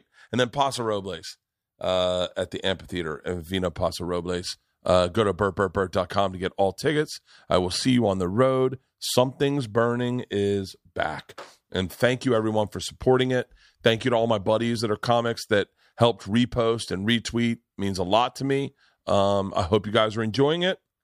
And then Paso Robles uh, at the amphitheater in Vina Paso Robles. Uh, go to bertbertbert.com to get all tickets. I will see you on the road. Something's Burning is back. And thank you, everyone, for supporting it. Thank you to all my buddies that are comics that helped repost and retweet. means a lot to me. Um, I hope you guys are enjoying it.